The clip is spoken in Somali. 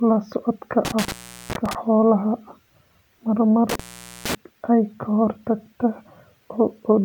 La socodka xoolaha mar mar ay ka hortagtaa